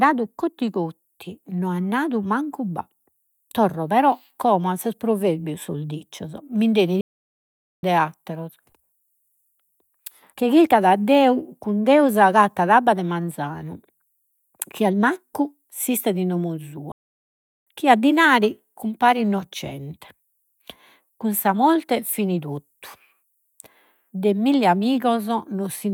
andadu cotti cotti, non hat nadu mancu bà. Torro però como a sos proverbios, sos dicios. Minde enin de atteros. Chie chircat a Deus, cun Deus s'agattat, abba de manzanu, chie est maccu s'istet in domo sua, chie at dinari cumparit innocente, cun sa morte finit de milli amigos, non sinde